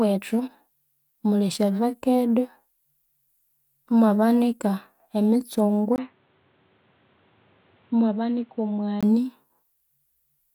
bwethu muli esya vekedo, imwabanika emitsungwe, imwabanika omwani,